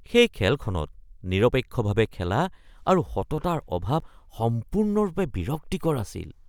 সেই খেলখনত নিৰপেক্ষভাৱে খেলা আৰু সততাৰ অভাৱ সম্পূৰ্ণৰূপে বিৰক্তিকৰ আছিল